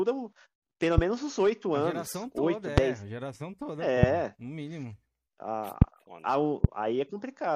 pelo menos uns 8 anos. A geração toda, 8, é, 10. geração toda. É. Pô, no mínimo. Ah, aí é complicado,